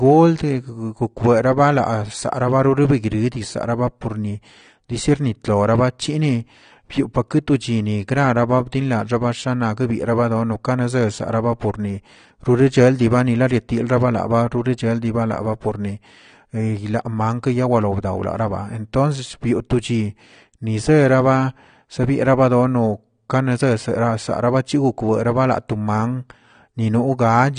chigoldek gokə guelabara sala nolebigridi sala chini yopake to chini grarara xadinini ana guebieraba ono kasesə seraba por ni pori cheldebani yetier yeldabadaba yichel yebaldaba namak yewardaw araba entonces bioꞌ to chin, ni seraba she viera badon kaneses será-sarabachi yugu kwerabara man ni no ga